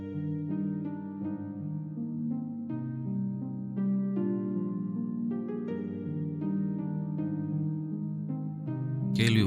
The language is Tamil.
கேள்வி